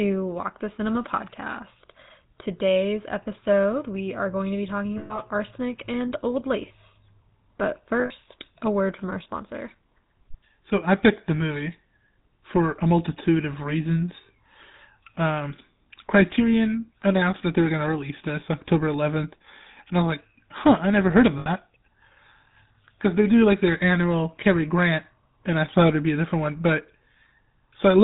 to Walk the Cinema podcast. Today's episode, we are going to be talking about arsenic and old lace. But first, a word from our sponsor. So, I picked the movie for a multitude of reasons. Um, Criterion announced that they were going to release this October 11th, and I was like, huh, I never heard of that. Because they do like their annual Cary Grant, and I thought it would be a different one, but so I